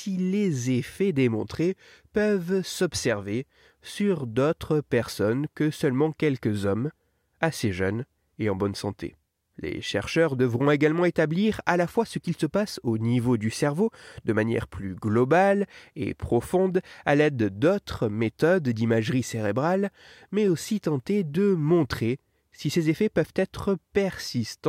les effets démontrés peuvent s'observer sur d'autres personnes que seulement quelques hommes, assez jeunes et en bonne santé. Les chercheurs devront également établir à la fois ce qu'il se passe au niveau du cerveau de manière plus globale et profonde à l'aide d'autres méthodes d'imagerie cérébrale, mais aussi tenter de montrer si ces effets peuvent être persistants